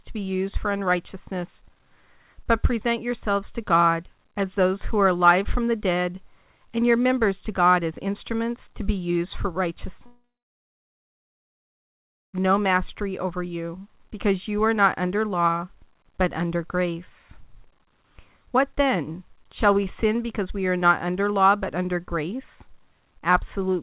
to be used for unrighteousness, but present yourselves to God as those who are alive from the dead, and your members to God as instruments to be used for righteousness. no mastery over you because you are not under law, but under grace. What then? Shall we sin because we are not under law, but under grace? Absolutely